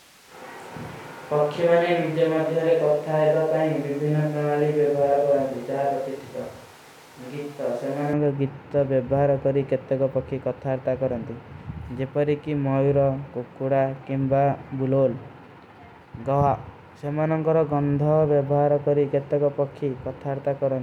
ପକ୍ଖୀ ମନେ ନିଜ୍ଯମାଦ୍ଯାରେ କଥା ହେବା ପାଇଂଗ ଵିଭୀନ ପ୍ରଣାଲୀ ଵେଭାର କରଂଦୀ, ଜହାଃ ପ୍ରତିଷ୍ଟିତା। ଗିତ୍ତୋ, ସେମନଂଗ ଗିତ୍ତୋ ଵେଭାର କରୀ କେତକୋ ପକ୍ଖୀ କଥାର୍ଥା କରଂଦୀ, ଜେପରୀ କୀ ମୈରୋ, କୁକୁଡା, କେମବା ଗୁଲୋଲ। ଗହା, ସେମନଂଗ କରୋ ଗନ୍ଧୋ ଵେଭାର କରୀ କେତକୋ ପକ୍ଖୀ କଥାର୍ଥା କରଂଦୀ,